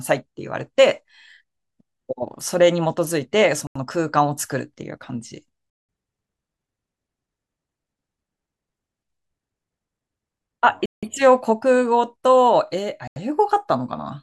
さいって言われて、それに基づいてその空間を作るっていう感じ。あ、一応国語と、え、あ、英語があったのかな